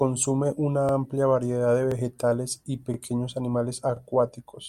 Consume una amplia variedad de vegetales y pequeños animales acuáticos.